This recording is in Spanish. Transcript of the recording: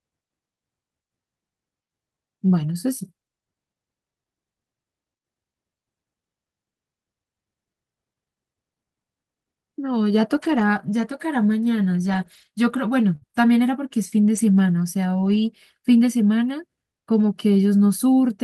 Bueno, eso sí. No, ya tocará, ya tocará mañana, ya. Yo creo, bueno, también era porque es fin de semana, o sea, hoy fin de semana, como que ellos no surten,